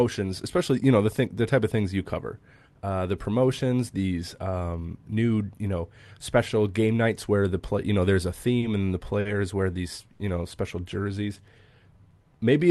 promotions, especially you know the thing, the type of things you cover, uh, the promotions, these um, new you know special game nights where the play, you know there's a theme and the players wear these you know special jerseys. Maybe